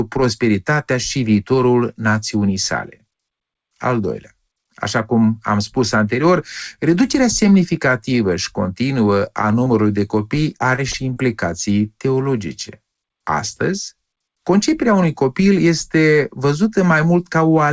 prosperitatea și viitorul națiunii sale. Al doilea. Așa cum am spus anterior, reducerea semnificativă și continuă a numărului de copii are și implicații teologice. Astăzi, conceperea unui copil este văzută mai mult ca o